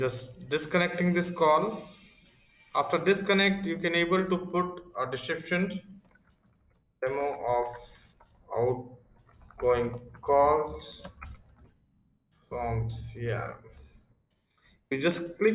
just disconnecting this call after disconnect you can able to put a description demo of outgoing calls from CRM you just click